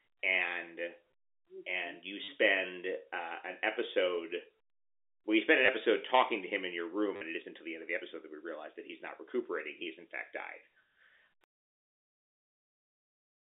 and and you mm-hmm. spend uh, an episode we spent an episode talking to him in your room, and it isn't until the end of the episode that we realize that he's not recuperating. He's in fact died.